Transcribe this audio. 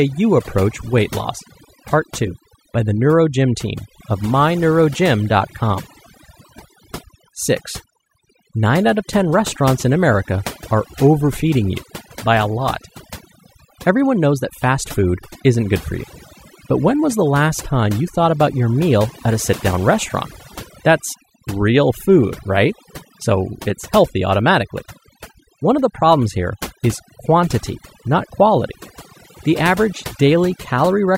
You Approach Weight Loss, Part 2, by the NeuroGym team of myneurogym.com. 6. 9 out of 10 restaurants in America are overfeeding you by a lot. Everyone knows that fast food isn't good for you. But when was the last time you thought about your meal at a sit down restaurant? That's real food, right? So it's healthy automatically. One of the problems here is quantity, not quality. The average daily calorie